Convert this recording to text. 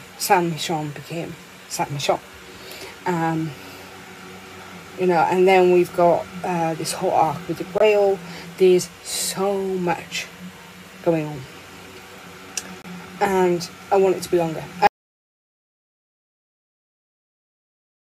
San Michon became San Michon. Um, you know, and then we've got uh, this whole arc with the Grail. There's so much going on. And I want it to be longer. I